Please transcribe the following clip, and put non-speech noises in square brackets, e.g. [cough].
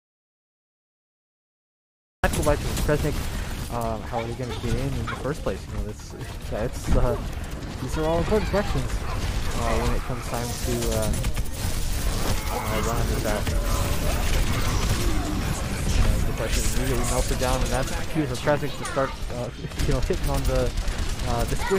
tactical bite Kresnik? how are they going to get in in the first place? You know, that's that's. Uh, these are all important questions uh, when it comes time to uh, uh, run into that. Uh, the question immediately melted down, and that's the cue for Kresik to start uh, [laughs] you know, hitting on the, uh, the